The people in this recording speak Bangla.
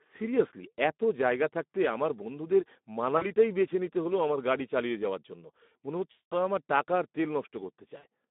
সিরিয়াসলি, এতো জায়গা থাকতে আমার বন্ধুদের মানালিটাই বেছে নিতে হল আমার গাড়ি চালিয়ে যাওয়ার জন্য! মনে হচ্ছে ওরা আমার টাকা আর তেল নষ্ট করতে চায়!